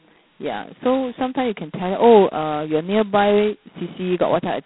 ya so sometime you can tell them oh your nearby C_C got what type of